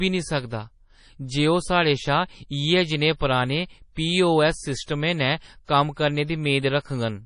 बी निं सकदा जे ओह् साढ़े शा इʼयै जनेहे पराने पीओऐस्स सिस्टमें नै कम्म करने दी मेद रखङन।